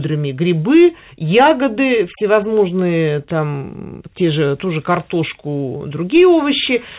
ведрами грибы, ягоды, всевозможные там те же, ту же картошку, другие овощи.